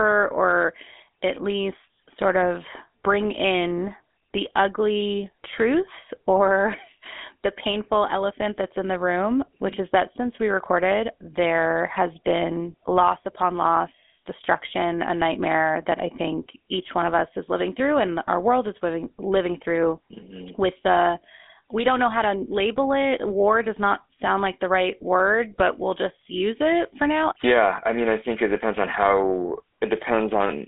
over or at least sort of bring in the ugly truth or the painful elephant that's in the room, which hmm. is that since we recorded, there has been loss upon loss, destruction, a nightmare that I think each one of us is living through and our world is living, living through mm-hmm. with the. We don't know how to label it. War does not sound like the right word, but we'll just use it for now. Yeah. I mean, I think it depends on how it depends on